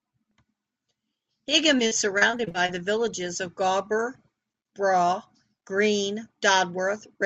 Higham is surrounded by the villages of Gawber, Barugh Green, Dodworth,